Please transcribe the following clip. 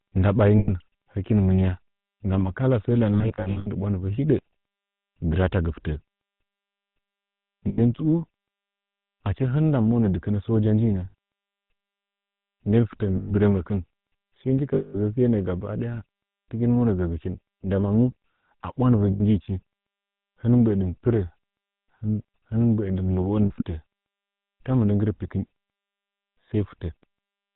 Nda ɓaringɚn hɨkin mɨmɨna gam kala sɚ gaa ahi ka lɚnɚn dɨ bwandɨyɚ hiɗɚ gɨratagɨ fɨtɚ ndɚn tsuu achi hɨn mɨ ndam monɚ dɨkɨnɚ saja njinɚɚ ndɚn fi’tɚ bɨrɚmɚkɨh sɚ nji ka gɚgɚkɨn gaba ɗaya sɚ nji ka gɚgɚkɨe nɚɚ gaba daya tɨkin monɚ gɚgɚkɨn ndama mu a ɓwandɨvɚgi njichi hin mbɚɚdɨmɨ pɨrɚ hɨn mɨ mbɚɚdɨmi lɨwoo dɨ fɨtɚ ta mɨndɚ ng gɨrɚ piking sai fɨtɚ